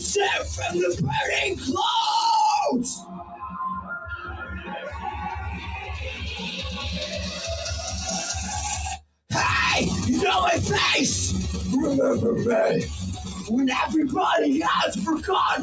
sent from the burning clouds. Hey, you know my face! Remember me! when everybody has forgotten